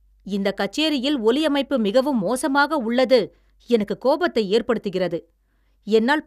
இந்த கச்சேரியில் ஒலி அமைப்பு மிகவும் மோசமாக உள்ளது எனக்கு கோபத்தை ஏற்படுத்துகிறது. என்னால்